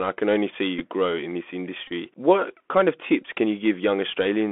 I can only see you grow in this industry. What kind of tips can you give young Australians